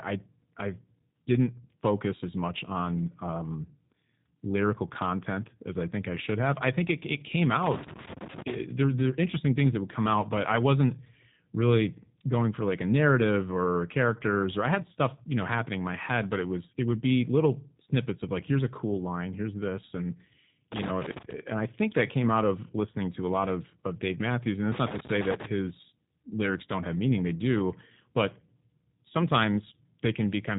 I I, I didn't focus as much on um, lyrical content as I think I should have. I think it it came out. It, there, there are interesting things that would come out, but I wasn't really going for like a narrative or characters or I had stuff you know happening in my head, but it was it would be little snippets of like here's a cool line, here's this and you know, and I think that came out of listening to a lot of of Dave Matthews. And it's not to say that his lyrics don't have meaning, they do, but sometimes they can be kind